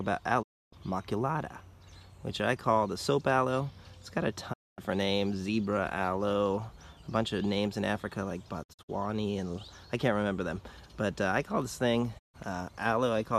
about aloe maculata, which I call the soap aloe. It's got a ton different names zebra aloe, a bunch of names in Africa like Botswani, and I can't remember them. But uh, I call this thing uh, aloe, I call